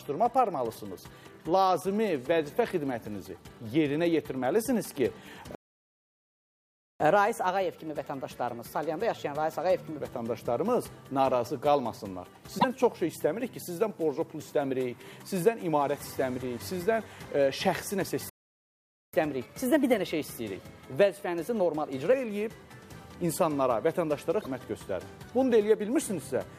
araşdırma aparmalısınız. Lazımi vəzifə xidmətinizi yerinə yetirməlisiniz ki, Rais Ağayev kimi vətəndaşlarımız, Salyanda yaşayan Rais Ağayev kimi vətəndaşlarımız narazı qalmasınlar. Sizdən çox şey istəmirik ki, sizdən borca pul istəmirik, sizdən imarət istəmirik, sizdən ə, e, şəxsi nəsə istəmirik. Sizdən bir dənə şey istəyirik. Vəzifənizi normal icra eləyib, insanlara, vətəndaşlara xidmət göstərin. Bunu da eləyə bilmirsinizsə,